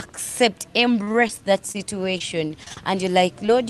accept, embrace that situation. And you're like, Lord,